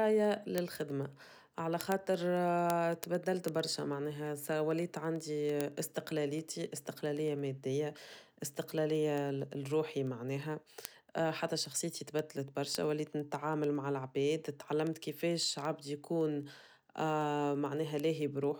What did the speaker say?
للخدمة على خاطر تبدلت برشا معناها صار وليت عندي استقلاليتي استقلالية مادية استقلالية لروحي معناها حتى شخصيتي تبدلت برشا وليت نتعامل مع العباد تعلمت كيفاش عبد يكون معنها لاهي بروحه